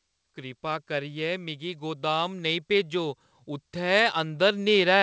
कृपा करियै मिगी गोदाम नेईं भेजो। उत्थै अंदर न्हेरा ऐ।